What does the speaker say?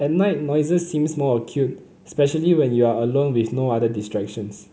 at night noises seems more acute especially when you are alone with no other distractions